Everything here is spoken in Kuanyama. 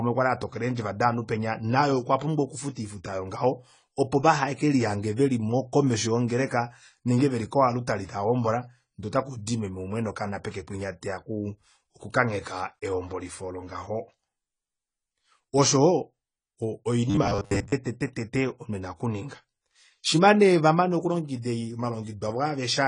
pamwe kwali atokola eendjeva dovanhu penya naye okwa pumbwa okufuta oifuta aayo ngaho opo vehekelihange veli komesho yongeleka nenge veli kohalutali taahombola ndee otakudi meme umwe ena okaana pekekunya teya oku kangheka ehombolifo olo ngaho osho oinima yotete tete omunhu ena okuninga shima nee vamane okulongekida omalongekido avo avesha